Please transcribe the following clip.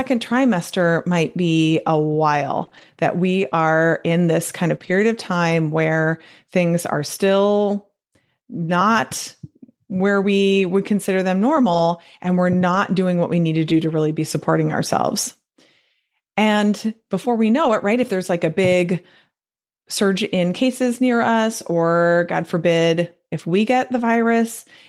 second trimester might be a while that we are in this kind of period of time where things are still not where we would consider them normal and we're not doing what we need to do to really be supporting ourselves. And before we know it, right, if there's like a big surge in cases near us or God forbid, if we get the virus,